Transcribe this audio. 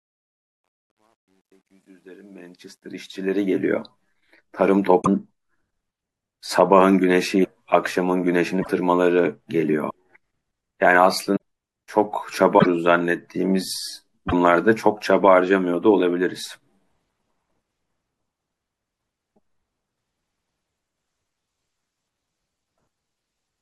aklıma 1800'lerin Manchester işçileri geliyor. Tarım toplumunun sabahın güneşiyle akşamın güneşini batırmaları geliyor. Yani aslında çok çaba harcıyoruz zannettiğimiz durumlarda çok çaba harcamıyor da olabiliriz.